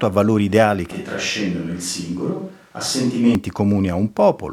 a valori ideali che trascendono il singolo, a sentimenti comuni a un popolo,